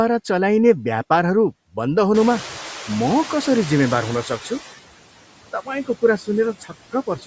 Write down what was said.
चलाइने व्यापारहरू बन्द हुनुमा म कसरी जिम्मेवार हुन सक्छु? तपाईँको कुरा सुनेर छक्क पर्छु।